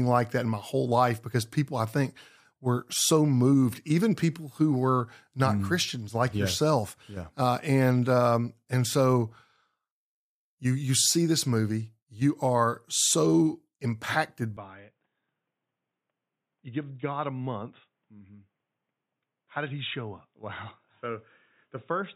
like that in my whole life because people, I think, were so moved, even people who were not mm. Christians like yeah. yourself. Yeah. Uh, and, um, and so you, you see this movie, you are so impacted by it. You give God a month. Mm-hmm how did he show up? Wow. So the first